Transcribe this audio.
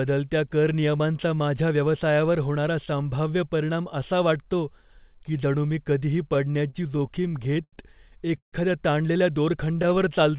बदलत्या कर नियमांचा माझ्या व्यवसायावर होणारा संभाव्य परिणाम असा वाटतो की जणू मी कधीही पडण्याची जोखीम घेत एखाद्या ताणलेल्या दोरखंडावर